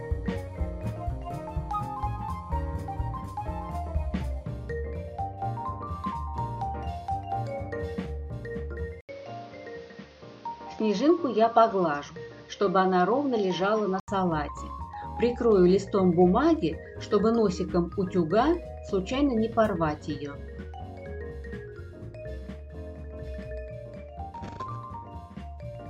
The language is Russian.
Снежинку я поглажу, чтобы она ровно лежала на салате. Прикрою листом бумаги, чтобы носиком утюга случайно не порвать ее.